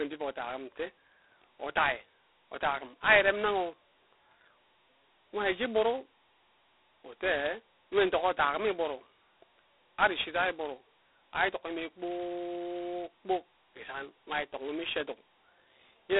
nje igbi odai agim nte odai odai ari rem nnang wa ari je igburu ute eh nkwe nduro odai agum igbuu ari ishi jake igburu i ari itoki mme kpor kpok isam me ari itono mme ishie edak irem